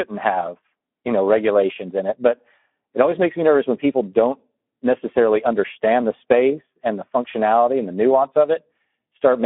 have, you know, regulations in it, but it always makes me nervous when people don't necessarily understand the space and the functionality and the nuance of it, start